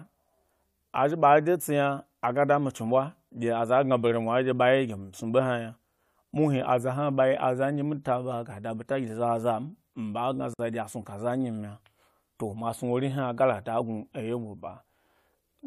azhi ɓ de tsi yna, aga da mi tsnu ɓwa ɗye aza gna bare mwa nɗye ɓa ye gye mi snu ɓe hna yna muhni aza hna ɓa yi aza nɗye mi ta ɓa ga da ɓeta do zaza m mi ɓa gna za ɗye a snu ka za nyim yna to, ma snu wori hna gala da gnu eye ɓoɓa